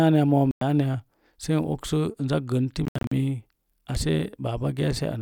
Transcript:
anya mo anya sai n okso iza gən timia mii ashe baba geese ana